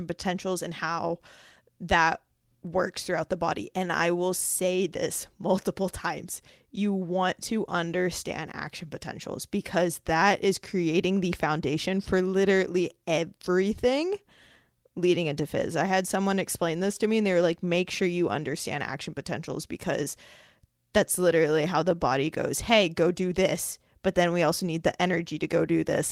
potentials and how that works throughout the body. And I will say this multiple times you want to understand action potentials because that is creating the foundation for literally everything leading into phys. I had someone explain this to me and they were like, make sure you understand action potentials because that's literally how the body goes, hey, go do this. But then we also need the energy to go do this.